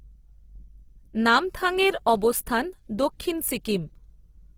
নামথাংয়ের অবস্থান দক্ষিণ সিকিম